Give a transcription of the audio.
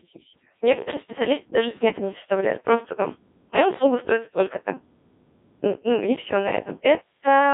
вести себя. Некоторые специалисты даже сметы не составляют. Просто там моя услуга стоит столько-то ну и все на этом. Это